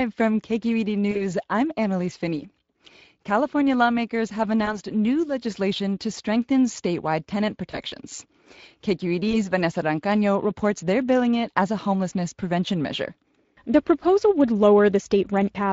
from KQED News, I'm Annelise Finney. California lawmakers have announced new legislation to strengthen statewide tenant protections. KQED's Vanessa Rancaño reports they're billing it as a homelessness prevention measure. The proposal would lower the state rent cap